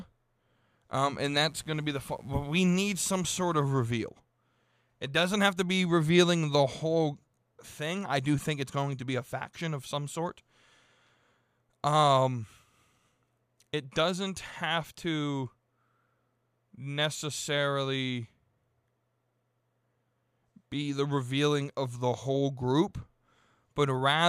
Um, and that's going to be the. Fu- we need some sort of reveal. It doesn't have to be revealing the whole thing. I do think it's going to be a faction of some sort. Um, it doesn't have to necessarily be the revealing of the whole group, but